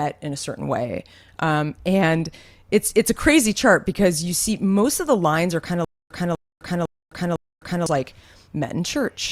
met in a certain way um, and it's it's a crazy chart because you see most of the lines are kind of like met in church